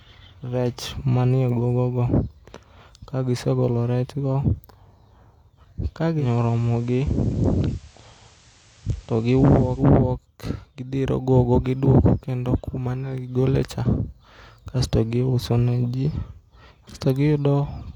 rech manie gogo go. Kagisegolo rechgo, kaging'eny, oromogi, to giwuok gidhiro gogo gidwoko kendo kuma ne gigolecha, kasto giuso ne ji, kasto giyudo